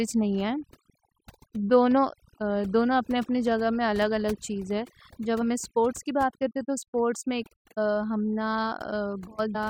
نہیں ہے دونہ اپنی جگہ میں الگ الگ چیز ہے جب ہم سپورٹس کی بات کرتے تو سپورٹس میں ہمنا بہت زیادہ